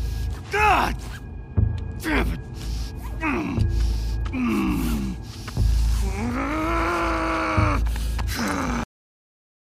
Clear